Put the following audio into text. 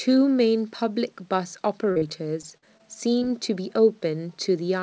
two main public bus operators seem to be open to the